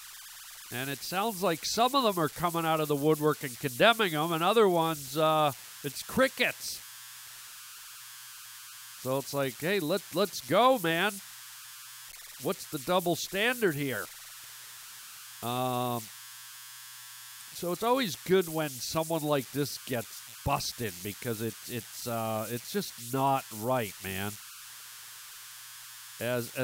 and it sounds like some of them are coming out of the woodwork and condemning them, and other ones, uh, it's crickets. So it's like, hey, let let's go, man. What's the double standard here? Um, so it's always good when someone like this gets busted because it's it's uh, it's just not right, man. As as